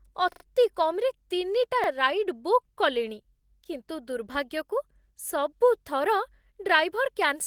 ଅତି କମ୍‌ରେ ତିନିଟା ରାଇଡ୍ ବୁକ୍ କଲିଣି, କିନ୍ତୁ, ଦୁର୍ଭାଗ୍ୟକୁ ସବୁ ଥର ଡ୍ରାଇଭର୍ କ୍ୟାନ୍ସେଲ୍